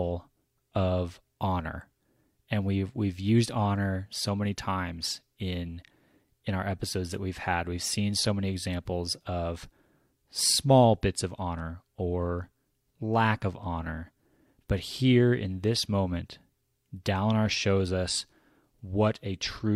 of honor. And we've we've used honor so many times in in our episodes that we've had. We've seen so many examples of small bits of honor or lack of honor. But here in this moment, Dalinar shows us what a true